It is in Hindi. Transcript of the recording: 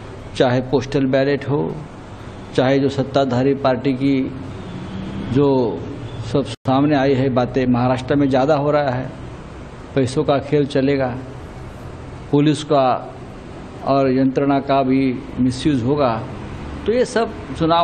चाहे पोस्टल बैलेट हो चाहे जो सत्ताधारी पार्टी की जो सब सामने आई है बातें महाराष्ट्र में ज़्यादा हो रहा है पैसों का खेल चलेगा पुलिस का और यंत्रणा का भी मिसयूज़ होगा तो ये सब चुनाव